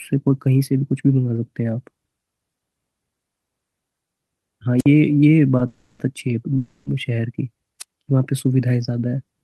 उससे कोई कहीं से भी कुछ भी मंगा सकते हैं आप हाँ ये ये बात अच्छी है शहर की वहाँ पे सुविधाएं ज़्यादा है